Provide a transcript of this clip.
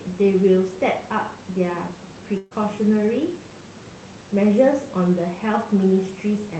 they will step up their precautionary measures on the Ministry's